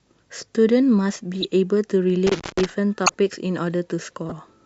students must be able to relate different topics in order to score